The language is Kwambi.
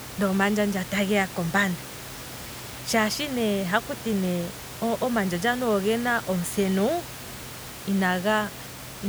Nde omandjandja ta geya kombanda, shaashi ne ohakuti ne omandjandja ogena omuthenu, inaga